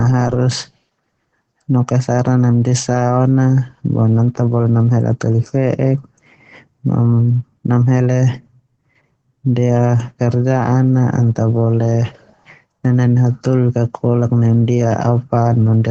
harus noke saran neme ndia son a boema na ta bole namahele hataholi fe'ek, boema na namahele ndia kerjaan aana ta bole nanene hataholi la kakolak ndia ao pan no ndia